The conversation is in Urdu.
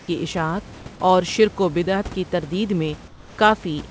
کی اشاعت اور شرک وبدعت کی تردیدمیں کافی